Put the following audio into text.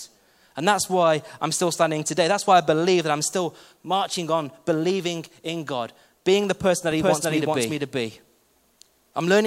And that's why I'm still standing today. That's why I believe that I'm still marching on, believing in God, being the person that He wants me to be. I'm learning